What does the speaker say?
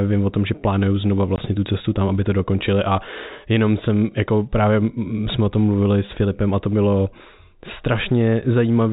vím o tom, že plánuju znova vlastně tu cestu tam, aby to dokončili a jenom jsem, jako právě jsme o tom mluvili s Filipem a to bylo strašně zajímavý,